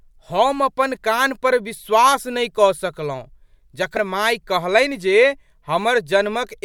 हम अपन कान पर विश्वास नहि कऽ सकलहुँ जखन माय कहलनि जे हमर जन्मक